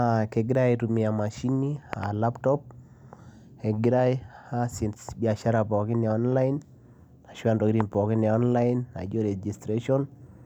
kegirae aitumia emashini aa laptop egirae aasie biashara pookin e online ashua ntokitin pookin e online naijo registration